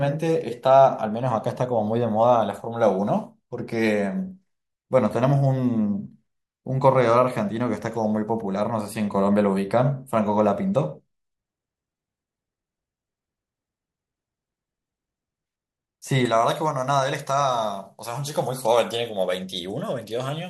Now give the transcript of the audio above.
últimamente está, al menos acá está como muy de moda la Fórmula Uno, porque, bueno, tenemos un, un corredor argentino que está como muy popular, no sé si en Colombia lo ubican, Franco Colapinto. Sí, la verdad que bueno, nada, él está, o sea, es un chico muy joven, tiene como 21 o 22 años